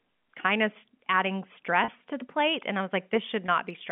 kind of adding stress to the plate. And I was like, this should not be stressful.